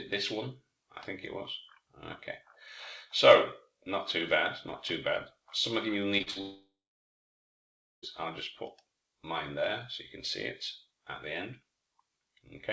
it this one? I think it was. Okay, so not too bad, not too bad. Some of you need to I'll just put mine there so you can see it at the end.